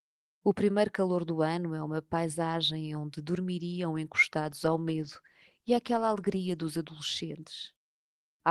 O primeiro calor do ano é uma paisagem onde dormiriam encostados ao medo e àquela alegria dos adolescentes. Há